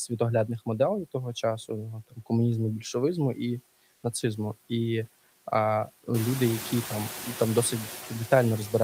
світоглядних моделей того часу: там комунізму, більшовизму і нацизму. І а люди, які там там досить детально